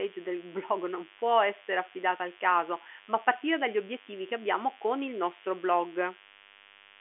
page del blog non può essere affidata al caso, ma partire dagli obiettivi che abbiamo con il nostro blog.